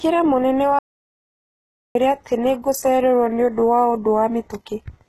mũnene ũmũire atĩ nĩ ngũcererwo nĩ ũndũ wa ũndũ wa mĩtũkĩ